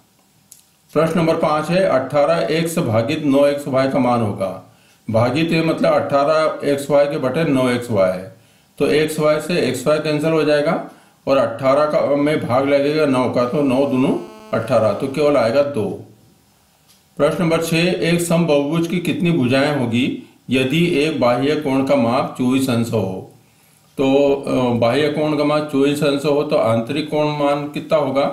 प्रश्न नंबर पांच है अठारह एक्स भागित नौ एक्स वाई का मान होगा भागित मतलब अट्ठारह एक्स वाई के बटे नौ एक्स वाई तो एक्स वाई से एक्स वाई कैंसिल हो जाएगा और 18 का में भाग लगेगा नौ का तो नौ दोनों 18 तो केवल आएगा दो प्रश्न नंबर छः एक बहुभुज की कितनी भुजाएं होगी यदि एक बाह्य कोण का माप चौबीस अंश हो तो बाह्य कोण का माप चौबीस अंश हो तो आंतरिक कोण मान कितना होगा